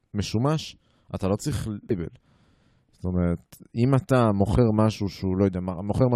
משומש, אתה לא צריך, לייבל. זאת אומרת, אם אתה מוכר משהו שהוא, לא יודע, מוכר